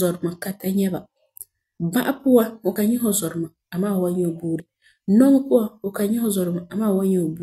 zɔduma, fu kan nyɛ ba bã'a puan, fu kan nyɛ fu zɔduma amaa fu wan nyɛ buuri, nɔŋɔ puan fu kan nyɛ fu zɔduma gee fu wan nyɛ